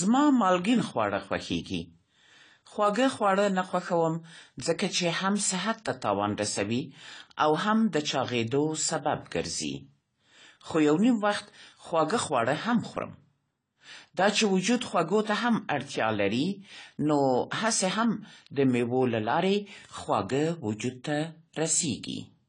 زما مالګین خواړه خوښېږي. خواږه خواړه نه خوښوم ځکه چې هم صحت ته تاوان رسوي او هم د چاغېدو سبب ګرزي. خو یو نیم وخت خواږه خواړه هم خورم. دا چې وجود خوږو ته هم اړتیا لري، نو هسې هم د مېوو له لارې خواږه وجود ته رسېږي.